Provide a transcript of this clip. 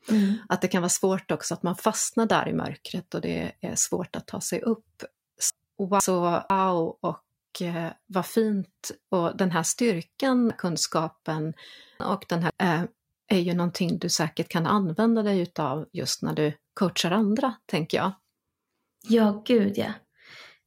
Mm. Att det kan vara svårt också att man fastnar där i mörkret och det är svårt att ta sig upp. Så wow och eh, vad fint. Och den här styrkan och den här kunskapen eh, är ju någonting du säkert kan använda dig utav just när du coachar andra, tänker jag. Ja, gud ja.